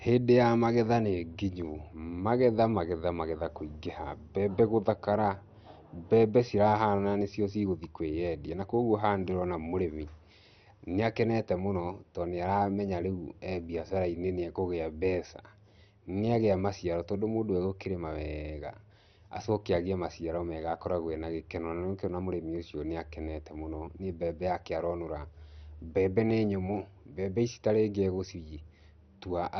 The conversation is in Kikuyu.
Hĩndĩ ya magetha nĩ nginyu. Magetha magetha magetha kũingĩha. Mbembe gũthakara, mbembe cirahana nĩ cio cigũthi kũĩendia. Na kũguo haha nĩ ndĩrona mũrĩmi, nĩ akenete mũno, to nĩ aramenya ee biacara-inĩ nĩ ekũgĩa mbeca. Nĩ agĩa maciaro, tondũ mũndũ egũkĩrĩma wega, acoke agĩe maciaro mega akoragwo ena gĩkeno. Na nĩ ũrakĩona mũrĩmi ũcio nĩ akenete mũno, nĩ mbembe yake aronora. Mbembe nĩ nyũmũ. Mbembe ici tarĩngĩ egũcitua